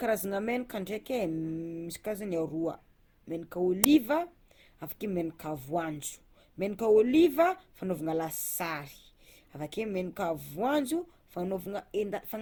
karazana menaka ndraiky e misy karazany aroa menaka ôliva avakeo menaka voanjo, menaka ôliva fagnaovana lasary avakeo menaka voanjo fanovana enda-